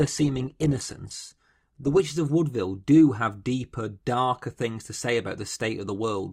seeming innocence, the Witches of Woodville do have deeper, darker things to say about the state of the world